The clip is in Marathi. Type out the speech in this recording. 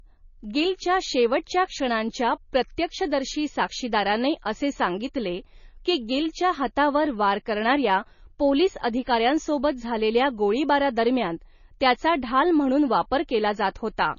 गिलच्या शेवटच्या क्षणांच्या प्रत्यक्षदर्शी साक्षीदाराने असे सांगितले, की गिलच्या हातावर वार करणाऱ्या पोलीस अधिकाऱ्यांसोबत झालेल्या गोळीबारादरम्यान, त्याचा ढाल म्हणून वापर केला जात होता.